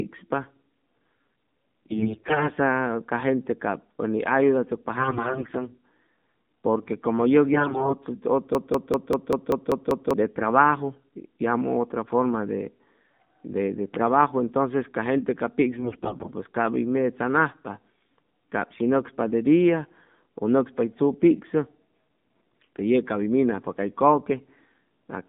piczpa y ca'sa ca gente cap ʉni ayudachʉcpa jama aŋsʉŋ porque como yeg yamʉ otro otro de tranaju yamʉ otra forma de de tarbaju entonces ca gente ca piczmuspa pues cap hʉy mechanajpa cap shi nʉcspa de dia u nʉcspa huy tzu piczʉ pe yeg cap hʉy minajpa cay kʉque a